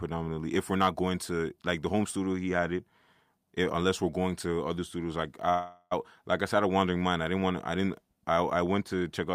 predominantly. If we're not going to like the home studio, he had it. it eh, unless we're going to other studios, like I like I said, a wandering mind. I didn't want. I didn't. I I went to check out